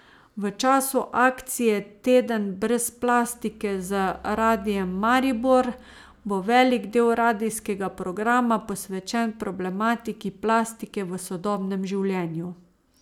V času akcije Teden brez plastike z Radiem Maribor bo velik del radijskega programa posvečen problematiki plastike v sodobnem življenju.